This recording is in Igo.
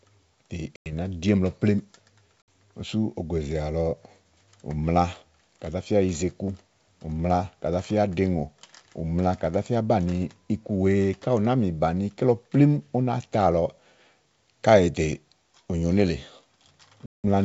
tè nàá ɖi émi lɔ plémú. úni sú ògòzè àlɔ ù mla kà zá fía yize iku, ù mla kà zá fíá ɖe ùŋò, ù mla, kà zá fíá banìi ikuwèe kayì ù nàáa mì bàni kélɔ plémú ú náa ta àlɔ, káèè tè ù nyo nélèe, mla